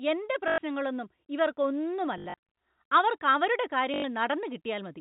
എൻ്റെ പ്രശ്നങ്ങളൊന്നും ഇവർക്ക് ഒന്നും അല്ല; അവർക്ക് അവരുടെ കാര്യങ്ങൾ നടന്ന് കിട്ടിയാൽ മതി!